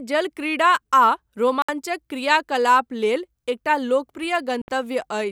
जलक्रीड़ा आ रोमांचक क्रियाकलाप लेल एकटा लोकप्रिय गन्तव्य अछि।